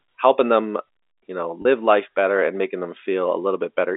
helping them, you know, live life better and making them feel a little bit better